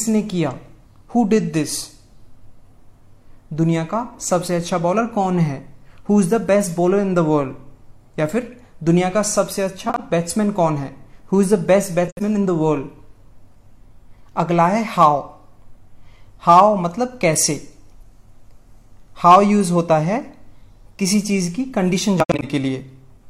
किसने किया who did this दुनिया का सबसे अच्छा बॉलर कौन है who is the best bowler in the world या फिर दुनिया का सबसे अच्छा बैट्समैन कौन है who is the best batsman in the world अगला है हाउ हाउ मतलब कैसे हाउ यूज़ होता है किसी चीज़ की कंडीशन जानने के लिए